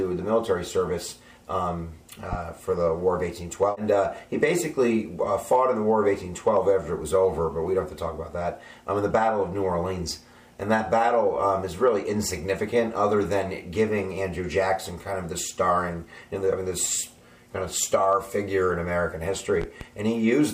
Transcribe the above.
the military service um, uh, for the War of 1812. And uh, he basically uh, fought in the War of 1812 after it was over, but we don't have to talk about that. Um, in the Battle of New Orleans. And that battle um, is really insignificant other than giving Andrew Jackson kind of the starring, you know, I mean, this kind of star figure in American history. And he used